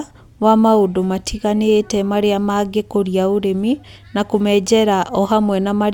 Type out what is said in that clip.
wa maũndũ matiganĩte marĩa mangĩkũria ũrĩmi na kũmenjera o hamwe na